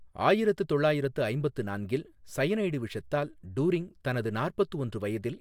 ஆயிரத்து தொள்ளாயிரத்து ஐம்பத்து நான்கில், சயனைடு விஷத்தால் டூரிங் தனது நாற்பத்து ஒன்று வயதில்